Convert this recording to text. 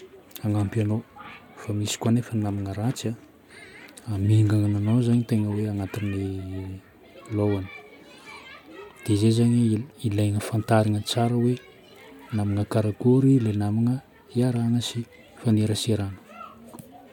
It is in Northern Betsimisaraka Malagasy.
hagnampy anao, fa misy koa anefa ny namagna ratsy an, hamingana anao zagny no tegna hoe ao agnatin'ny lôhany. Dia izay zagny ilaigna fantarina tsara hoe namagna karakory ilay namagna iarahana sy ifaneraserana.